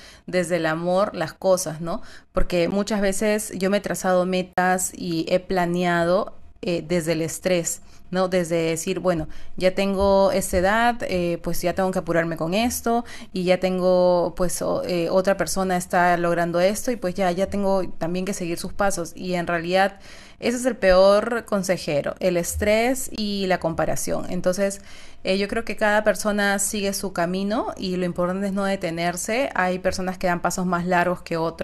desde el amor las cosas, ¿no? Porque muchas veces yo me he trazado metas y he planeado eh, desde el estrés. ¿no? Desde decir, bueno, ya tengo esta edad, eh, pues ya tengo que apurarme con esto, y ya tengo, pues o, eh, otra persona está logrando esto, y pues ya, ya tengo también que seguir sus pasos. Y en realidad, ese es el peor consejero, el estrés y la comparación. Entonces, eh, yo creo que cada persona sigue su camino y lo importante es no detenerse. Hay personas que dan pasos más largos que otras,